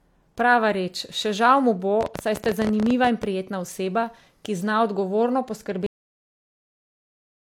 Prava reč, še žal mu bo, saj ste zanimiva in prijetna oseba, ki zna odgovorno poskrbeti